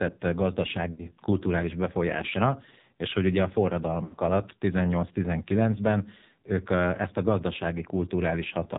gazdasági, kulturális befolyásra, és hogy ugye a forradalmak alatt 18-19-ben ők ezt a gazdasági, kulturális